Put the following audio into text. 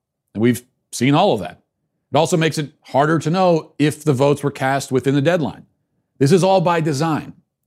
And we've seen all of that. It also makes it harder to know if the votes were cast within the deadline. This is all by design.